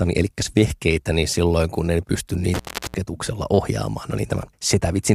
niin eli vehkeitäni niin silloin, kun en pysty niitä kosketuksella ohjaamaan. No niin, tämä sitä vitsin